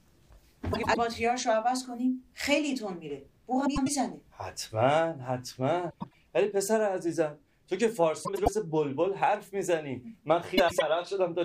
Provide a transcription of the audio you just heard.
اگه رو عوض کنیم خیلی تون میره هم میزنه حتما حتما ولی پسر عزیزم تو که فارسی رو مثل بلبل حرف میزنی من خیس عرق شدم تا